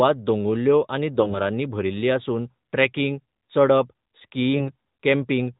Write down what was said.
सुवात दोंगुल्ल्यो आनी दोंगरांनी भरिल्ली आसून ट्रेकिंग, चडप, स्कीइंग, कॅम्पिंग,